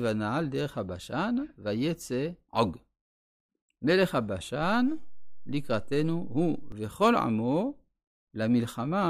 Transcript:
והנעל דרך הבשן, ויצא עוג. מלך הבשן לקראתנו, הוא וכל עמו, למלחמה